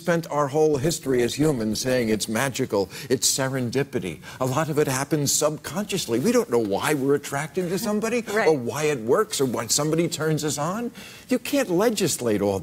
spent our whole history as humans saying it's magical, it's serendipity. A lot of it happens subconsciously. We don't know why we're attracted to somebody right. or why it works or why somebody turns us on. You can't legislate all